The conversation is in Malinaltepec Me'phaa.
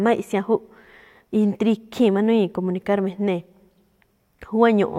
máꞌ iꞌsian júꞌ, intri ikhii̱n máꞌ nuñíi̱ komunikáár- mijnée̱. Júwá ño̱ꞌo̱n